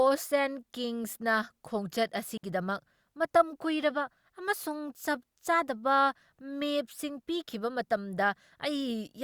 ꯀꯣꯛꯁ ꯑꯦꯟ ꯀꯤꯡꯁꯅ ꯈꯣꯡꯆꯠ ꯑꯁꯤꯒꯤꯗꯃꯛ ꯃꯇꯝ ꯀꯨꯏꯔꯕ ꯑꯃꯁꯨꯡ ꯆꯞ ꯆꯥꯗꯕ ꯃꯦꯞꯁꯤꯡ ꯄꯤꯈꯤꯕ ꯃꯇꯝꯗ ꯑꯩ